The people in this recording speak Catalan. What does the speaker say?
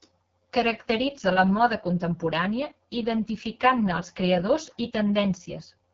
Caracteritza la moda contemporània identificant-ne els creadors i tendències.